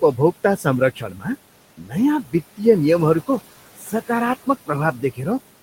उपभोक्ता संरक्षणमा नयाँ वित्तीय नियमहरूको सकारात्मक प्रभाव देखेर